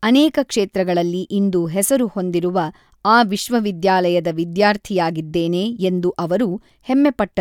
ಅನೇಕ ಕ್ಷೇತ್ರಗಳಲ್ಲಿ ಇಂದು ಹೆಸರು ಹೊಂದಿರುವ ಆ ವಿಶ್ವವಿದ್ಯಾಲಯದ ವಿದ್ಯಾರ್ಥಿಯಾಗಿದ್ದೇನೆ ಎಂದು ಅವರು ಹೆಮ್ಮೆಪಟ್ಟರು.